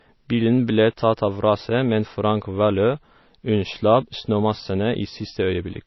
Bilen ble tatt av raset, men Frank Valø unnslapp snømassene i siste øyeblikk.